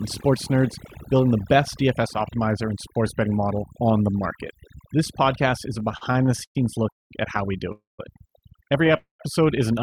and sports nerds building the best DFS optimizer and sports betting model on the market. This podcast is a behind the scenes look at how we do it. Every episode is an